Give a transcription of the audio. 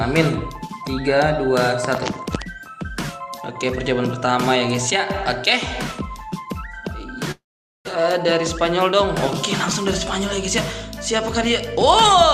Amin. 3 2 1. Oke, percobaan pertama ya guys ya. Oke. iya dari Spanyol dong. Oke, langsung dari Spanyol ya guys ya. Siapakah dia? Oh,